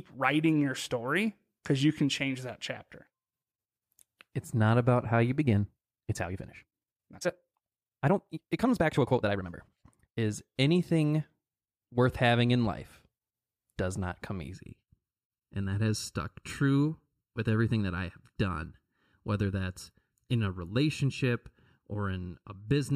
writing your story because you can change that chapter. It's not about how you begin, it's how you finish. That's it. I don't, it comes back to a quote that I remember is anything worth having in life does not come easy. And that has stuck true with everything that I have done, whether that's in a relationship or in a business